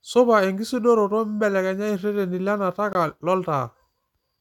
supa enkisudoroto mbelekenya ireteni lenataka loltaa